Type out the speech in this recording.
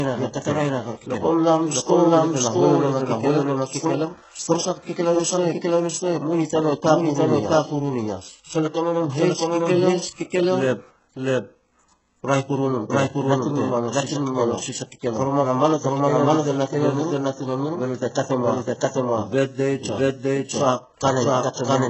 eiau ka te raeh na tar kekeleo. Le kum la mu sto be lo te na hol e nom a kekeleo i sto tara sah kekeleo ni sto moni tanou ka koru ni ias. Sol elo ka me nom a heis kekeleo le raeh koru nom te natung me moa lo a suhis a kekeleo, toroman a malot a kekeleo te tuan natung e mu lo be lo te kat e mua u birthday jia sah a kanen